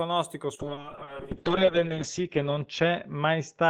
pronostico sulla uh, vittoria del Nancy che non c'è mai